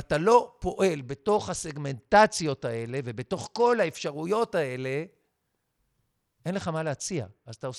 אתה לא פועל בתוך הסגמנטציות האלה ובתוך כל האפשרויות האלה, אין לך מה להציע. אז אתה עושה